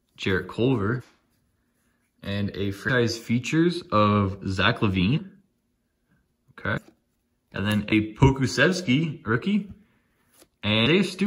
Jarrett Culver, and a franchise features of Zach LaVine, Okay. And then a Pokusevski rookie and Isaiah